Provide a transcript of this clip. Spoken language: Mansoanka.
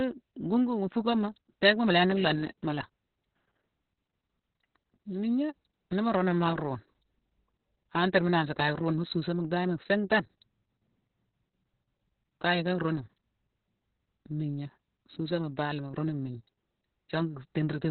gungu mu fuckoma, téégma mu léni lhooni, mu lakh. Mmigna, ni mu runumi a ruune, antre mu nansi kaye a ruune, mu suusé mu dhayema sintane, kaye ka runume mmigna, suusé mu balima, runume mmigna, jongu tinritima